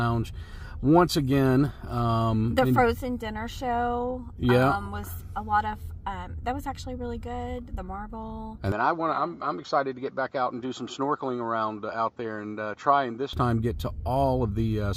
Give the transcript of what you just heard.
lounge once again. Um, the Frozen Dinner Show. Yeah. Um, was a lot of. Um, that was actually really good. The Marble. And then I want. I'm I'm excited to get back out and do some snorkeling around uh, out there and uh, try and this time get to all of the uh,